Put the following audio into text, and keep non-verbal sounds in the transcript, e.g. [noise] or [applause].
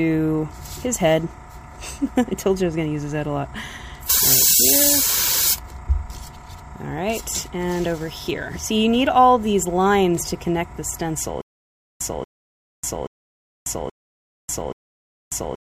to his head. [laughs] I told you I was going to use his head a lot. Right here. All right, and over here. So you need all these lines to connect the stencil.